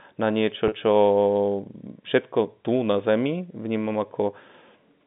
na niečo, čo všetko tu na Zemi vnímam ako